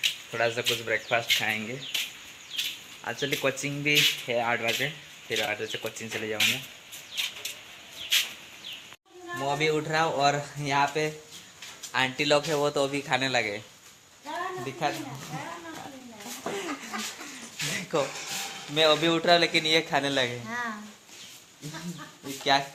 थोड़ा सा कुछ ब्रेकफास्ट खाएंगे एक्चुअली कोचिंग भी है आठ बजे फिर आठ बजे कोचिंग चले जाऊँगा मैं अभी उठ रहा हूँ और यहाँ पे आंटी लोग है वो तो अभी खाने लगे दिखा देखो मैं अभी उठ रहा हूँ लेकिन ये खाने लगे हाँ। क्या